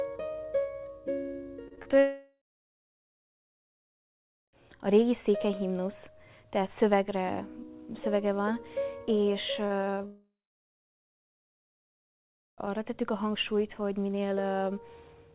a régi székely himnusz, tehát szövegre, szövege van, és arra tettük a hangsúlyt, hogy minél